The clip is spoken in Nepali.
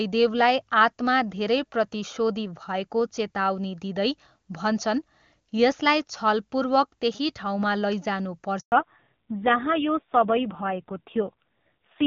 जयदेवलाई आत्मा धेरै प्रतिशोधी भएको चेतावनी दिँदै भन्छन्, यसलाई छलपूर्वक त्यही ठाउँमा लैजानुपर्छ जहाँ यो सबै भएको थियो,